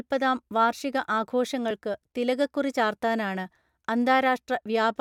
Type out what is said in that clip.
വാർഷിക ആഘോഷങ്ങൾക്ക് തിലകക്കുറി ചാർത്താനാണ് അന്താരാഷ്ട്രാ വ്യാപാര